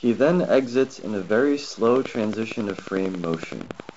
He then exits in a very slow-transition-of-frame motion.